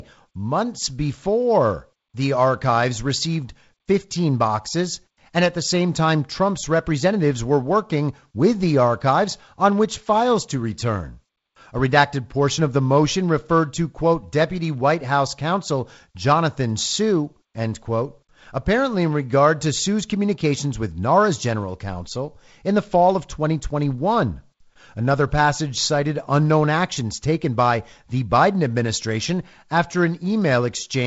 months before the archives received 15 boxes. And at the same time, Trump's representatives were working with the archives on which files to return. A redacted portion of the motion referred to, quote, Deputy White House Counsel Jonathan Su, end quote, apparently in regard to Su's communications with NARA's general counsel in the fall of 2021. Another passage cited unknown actions taken by the Biden administration after an email exchange